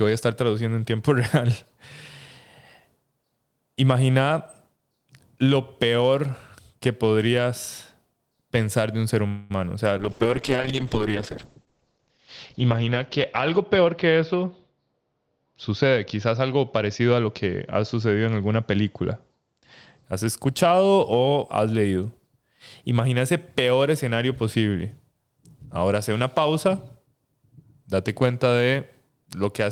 voy a estar traduciendo en tiempo real. Imagina lo peor que podrías pensar de un ser humano, o sea, lo peor que alguien podría hacer. Imagina que algo peor que eso sucede, quizás algo parecido a lo que ha sucedido en alguna película. ¿Has escuchado o has leído? Imagina ese peor escenario posible. Ahora hace una pausa, date cuenta de lo que has